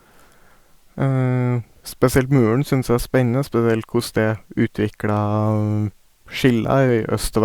Spesielt muren syns jeg er spennende, spesielt koss det utvikla skiller i øst og